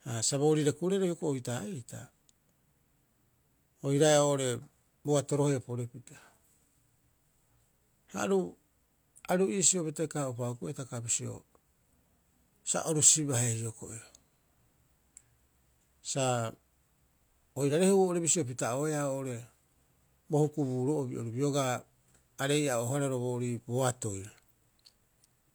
Ha sa boorire kurereu hioko'i oitaa'iita oiraae oo'ore boato roheo porepita. Ha aru, aru iisio betekaa'upa hukuiia hitaka bisio, sa oru sibahe hioko'i sa oirarehuu oo'ore bisio pita'oeaa oo'ore bo hukubuuro'obi biogaa are'eia'oohararo boorii boatoi.